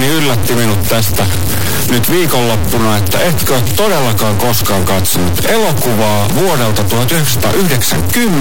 yllätti minut tästä nyt viikonloppuna, että etkö ole todellakaan koskaan katsonut elokuvaa vuodelta 1990